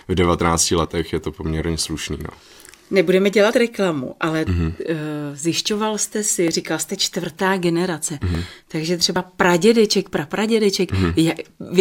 v 19 letech je to poměrně slušný. No. Nebudeme dělat reklamu, ale mm-hmm. zjišťoval jste si, říkal jste čtvrtá generace, mm-hmm. takže třeba pradědeček, prapradědeček, mm-hmm. jak, v